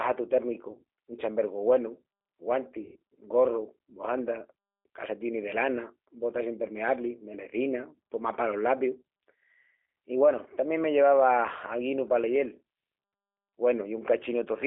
hatu térmicu, un chambergu güenu, guantis, gorru, bohanda, calcetinis de lana, botas impermeablis, melecinas, pomá palos labius. I güenu, tamién me llevava alguinu pa leyel, güenu, i un cachinu tocinu